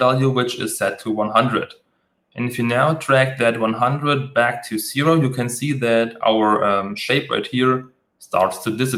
value, which is set to 100. And if you now drag that 100 back to zero, you can see that our um, shape right here starts to